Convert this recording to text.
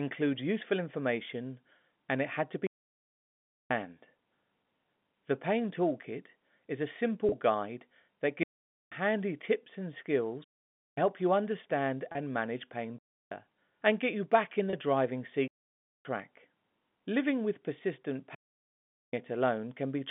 include useful information, and it had to be understand. The Pain Toolkit is a simple guide that gives handy tips and skills help you understand and manage pain better and get you back in the driving seat track. Living with persistent it alone can be